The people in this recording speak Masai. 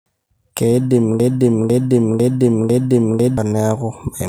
keidim neeku meimayu